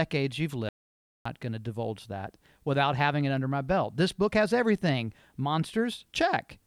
decades you've lived, not going to divulge that, without having it under my belt. This book has everything monsters, check.